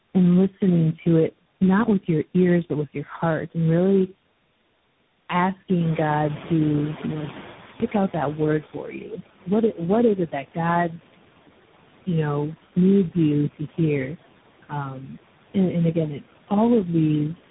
and listening to it not with your ears but with your heart and really asking God to, you know, pick out that word for you. What it, what is it that God, you know, needs you to hear? Um, and, and again, it all of these